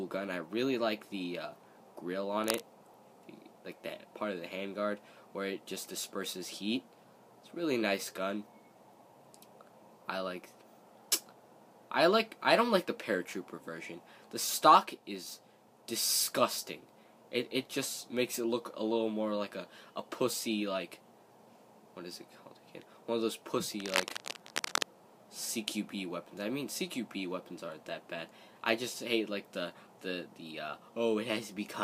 gun. I really like the uh, grill on it like that part of the handguard where it just disperses heat. It's really nice gun. I like I like I don't like the paratrooper version. The stock is disgusting. It it just makes it look a little more like a, a pussy like what is it called again? One of those pussy like CQB weapons. I mean CQB weapons aren't that bad. I just hate like the the the uh, oh it has to be